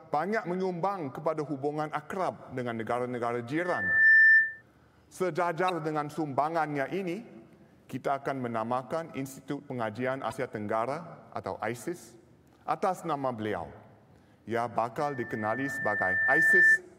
banyak menyumbang kepada hubungan akrab dengan negara-negara jiran. Sejajar dengan sumbangannya ini, kita akan menamakan Institut Pengajian Asia Tenggara atau ISIS atas nama beliau. Ia bakal dikenali sebagai ISIS